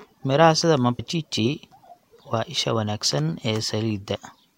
Miraha sida maparachichi waa isha wanaagsan ee saliidda.